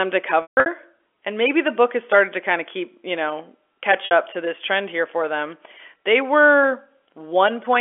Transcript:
them to cover. And maybe the book has started to kind of keep, you know, catch up to this trend here for them. They were one point